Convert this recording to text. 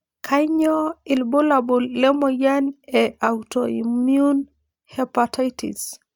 Kanyio ibulabul lemoyian e Autoimmune hepatitis.